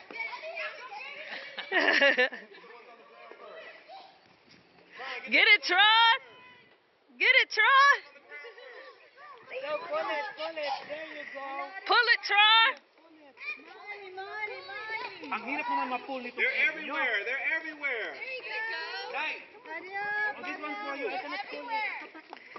get it, Tron! Get it, Tron! pull it, pull it. There you go. Pull it, Troy. Money, money, money. Ang hirap naman mapuli ito. They're everywhere. They're everywhere. There you go. Right. Oh, this one's for you.